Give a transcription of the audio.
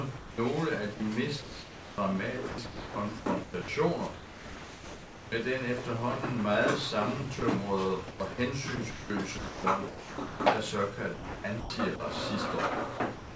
nogle af de mest dramatiske konfrontationer, med den efterhånden meget sammentømrede og hensynsløse front af såkaldte antiracister,